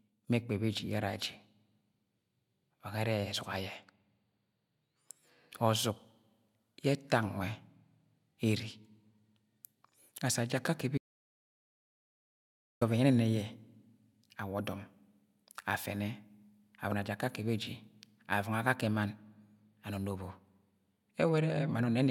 ma ẹkpo ebeji yẹ ara aji wa nwẹ ere ẹzuga yẹ ọzuk yẹ ẹta nwẹ ere ashi aji akakẹ ọvẹn yẹ ẹnẹnẹ yẹ awa ọdọm afẹnẹ abọni aji akake beji aji ọvẹn yẹ ẹnẹnẹ yẹ awa o̱dọm aji akakẹ beji avọngọ akake mann anonobo ẹwọ ẹrẹ ma no nẹni